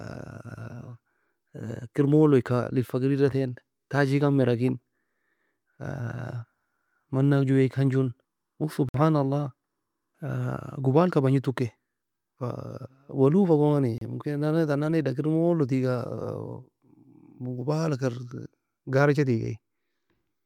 kir molo eka lifa greda ten, tachikan meira kin manak jowe ekan joen. Mug سبحان الله gubalka bagnid ta uken walofa gon genny, ممكن en nan nae tar nan ne edan kir molo teaga gubala kir garecha teagie.